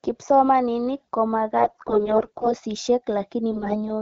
Kipsomanink komagat konyor kosishek lakini manyoru